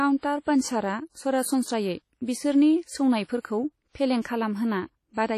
counter पन्चारा सरासनस्रायै बिसोरनि सौनायफोरखौ फेलें खालामहोना